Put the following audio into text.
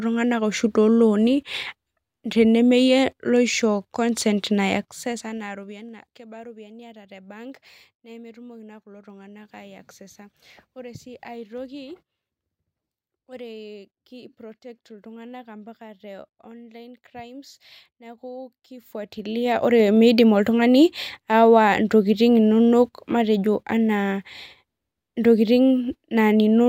tung'anak oshi lolooni, tenemeyie loisho consent nai access enaa ropiyiani kebaa ropiyiani niata te bank, nemetumoki naa kulo tung'anak ai aksesa. Ore si ai toki, ore ki protect iltung'anak ampaka te online crimes, neeku ki fuatilia ore midim oltung'ani, aawa intokiting inonok matejo enaa intokiting naa ininonok